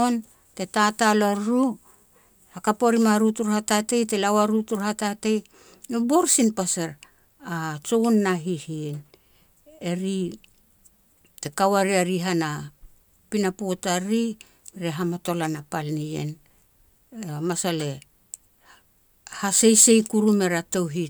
te tatal ua riru, te hakap ua rim a ru turu hatatei te la ua riru turu hatatei, bor sin pas er, a jon na hihin. Eri, te ka ua ria ri tara pinapo tariri, re hamatolan a pal nien, a masal e-e haseisei kuru mer a tou